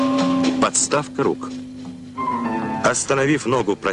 Подставка рук. Остановив ногу